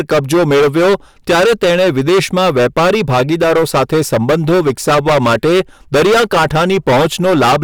કબજો મેળવ્યો, ત્યારે તેણે વિદેશમાં વેપારી ભાગીદારો સાથે સંબંધો વિકસાવવા માટે દરિયાકાંઠાની પહોંચનો લાભ